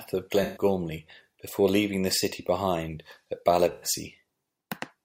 of Glengormley before leaving the city behind at Ballyvesy.